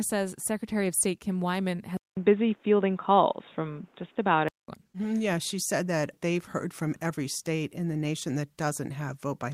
says Secretary of State Kim Wyman has been busy fielding calls from just about everyone. Mm-hmm. Yeah, she said that they've heard from every state in the nation that doesn't have vote by